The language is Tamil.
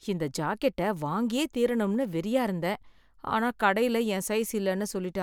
இந்த ஜாக்கெட்ட வாங்கியே தீரணும்னு வெறியா இருந்தேன், ஆனா கடையில என் சைஸ் இல்லனு சொல்லிட்டாங்க.